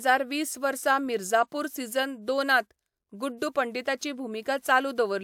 हजार वीस वर्सा मिर्जापूर सीझन दोन त गुड्डू पंडिताची भुमिका चालू दवरली.